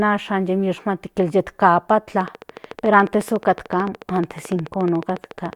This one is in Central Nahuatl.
kinashan yit momati papatla pero antes otkatka amo antes ijkon otkatka